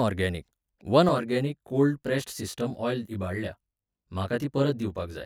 Organic, one organic cold pressed sesame oil इबाडल्या, म्हाका ती परत दिवपाक जाय.